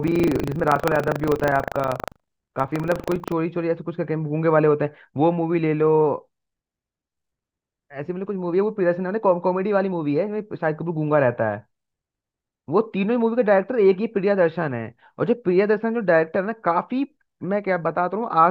भी जिसमें राजपाल यादव भी होता है आपका काफी मतलब कोई चोरी चोरी ऐसे कुछ करके गूंगे वाले होते हैं वो मूवी ले लो ऐसी मतलब कुछ मूवी है वो प्रियदर्शन है कॉम, कॉमेडी वाली मूवी है इसमें शाहिद कपूर गूंगा रहता है वो तीनों ही मूवी का डायरेक्टर एक ही प्रियदर्शन है और जो प्रियदर्शन जो डायरेक्टर है ना काफी मैं क्या बताता हूँ आज